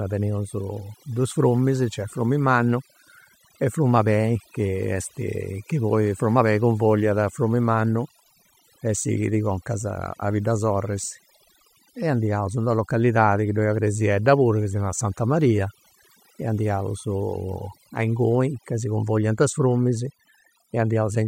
teneus dus fruminis, nc'est frumini mannu e frumini abeni chi est, chi poi frumini abeni convogliat in frumini mannu e sighit conch'e a Biddasorris. E andiaus a una localidadi chi ddoi est una cresiedda puru chi si narat santa maria e andiaus inguni a ca si convogliant is fruminis e andiaus